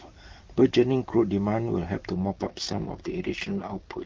burgeoning crude demand will help to mop up some of the additional output